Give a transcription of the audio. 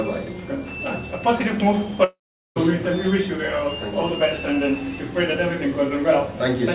worldwide. A positive move for we, we wish you all, uh, all the best and then we pray that everything goes well. Thank you Thank